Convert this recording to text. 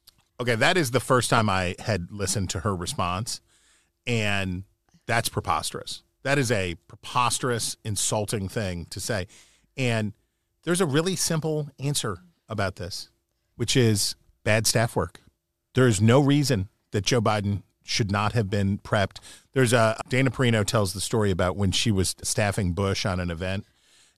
Okay, that is the first time I had listened to her response, and that's preposterous. That is a preposterous, insulting thing to say. And there's a really simple answer about this, which is bad staff work. There is no reason that Joe Biden should not have been prepped. There's a Dana Perino tells the story about when she was staffing Bush on an event